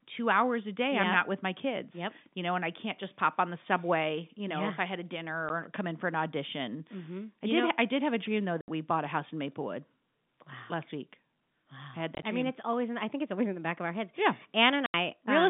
two hours a day I'm not with my kids. Yep. You know, and I can't just pop on the subway, you know, yeah. if I had a dinner or come in for an audition. Mm-hmm. I did know- I did have a dream though that we bought a house in Maplewood wow. last week. Wow. I had that dream. I mean, it's always in, I think it's always in the back of our heads. Yeah. Anne and I. Real um,